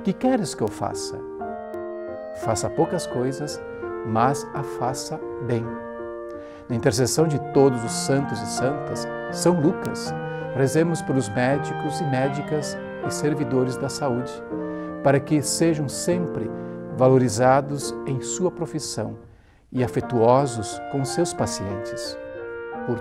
que queres que eu faça? Faça poucas coisas, mas a faça bem. Na intercessão de todos os santos e santas, São Lucas, rezemos pelos médicos e médicas e servidores da saúde, para que sejam sempre valorizados em sua profissão e afetuosos com seus pacientes por